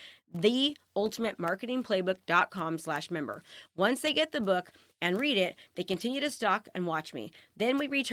theultimatemarketingplaybook.com slash member. Once they get the book and read it, they continue to stalk and watch me. Then we